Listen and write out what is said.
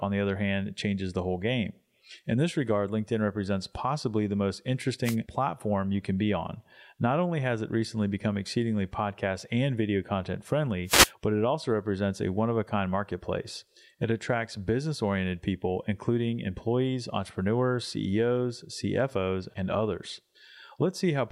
on the other hand, changes the whole game. In this regard, LinkedIn represents possibly the most interesting platform you can be on. Not only has it recently become exceedingly podcast and video content friendly, but it also represents a one of a kind marketplace. It attracts business oriented people, including employees, entrepreneurs, CEOs, CFOs, and others. Let's see how